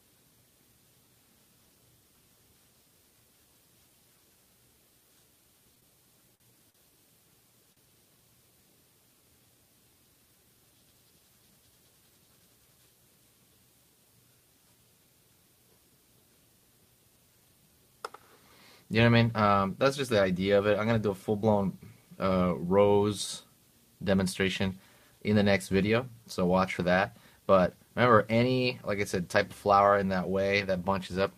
You know what I mean? Um, that's just the idea of it. I'm gonna do a full-blown uh, rose demonstration in the next video, so watch for that. But remember, any like I said, type of flower in that way that bunches up,